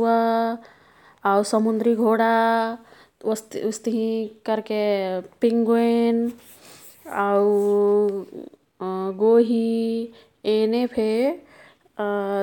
आऊ समुन्द्री घोडा ओस्ताही /उस्तही कर्के पेंगुंइन् आऊ गोही येनेफे